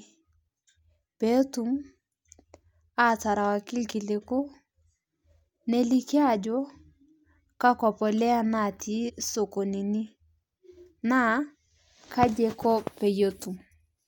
petum aterewaki irkiliku neliki ajo kakwa polea natii sokonini nakaja iko peyietu.